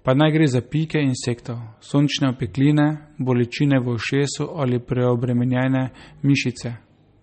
Pa naj gre za pike insektov, sončne opekline, bolečine v ušesu ali preobremenjene mišice.